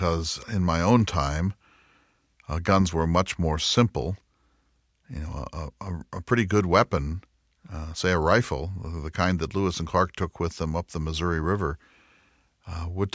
because in my own time, uh, guns were much more simple. You know, a, a, a pretty good weapon, uh, say a rifle, the kind that Lewis and Clark took with them up the Missouri River, uh, would